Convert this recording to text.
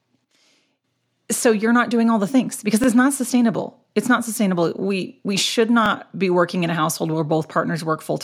so you're not doing all the things because it's not sustainable it's not sustainable we we should not be working in a household where both partners work full